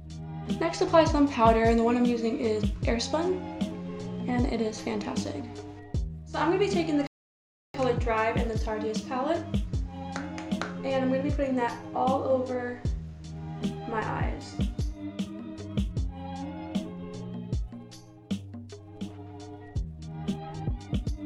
Next apply some powder and the one I'm using is Airspun and it is fantastic. So I'm going to be taking the color Drive in the Tarteist palette and I'm going to be putting that all over my eyes.